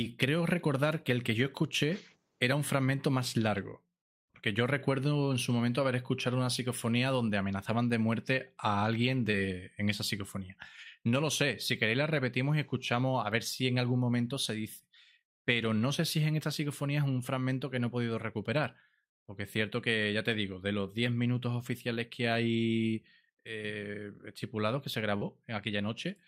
creo recordar que el que yo escuché era un fragmento más largo. Porque yo recuerdo en su momento haber escuchado una psicofonía donde amenazaban de muerte a alguien en esa psicofonía. No lo sé, si queréis la repetimos y escuchamos a ver si en algún momento se dice. Pero no sé si en esta psicofonía es un fragmento que no he podido recuperar. Porque es cierto que, ya te digo, de los 10 minutos oficiales que hay eh, estipulados que se grabó en aquella noche,